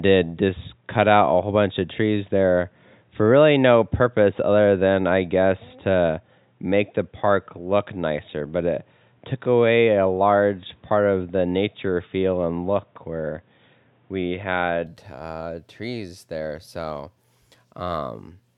did just cut out a whole bunch of trees there for really no purpose other than I guess to make the park look nicer, but it took away a large part of the nature feel and look where we had uh, trees there. So um,